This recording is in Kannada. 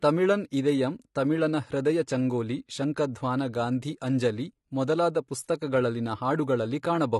ತಮಿಳನ್ ಇದೆಯಂ ತಮಿಳನ ಹೃದಯ ಚಂಗೋಲಿ ಶಂಖಧ್ವಾನ ಗಾಂಧಿ ಅಂಜಲಿ ಮೊದಲಾದ ಪುಸ್ತಕಗಳಲ್ಲಿನ ಹಾಡುಗಳಲ್ಲಿ ಕಾಣಬಹುದು.